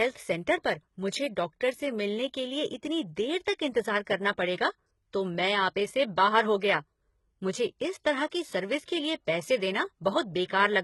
Health centre पर मुझे doctor से मिलने ले लिए इतनी देर तक इंतजार करना पड़ेगा तो मैं आपे से बाहर हो गया! मुझे इस तरह की सर्विस के लिए पैसे देना बहुत बेकार